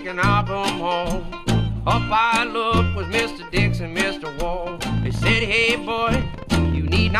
home. Up I looked was Mr. Dix and Mr. Wall. They said, hey boy, you need